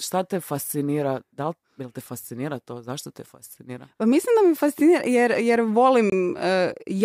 šta te fascinira? Da li Jel te fascinira to? Zašto te fascinira? Pa mislim da mi fascinira jer, jer volim, eh,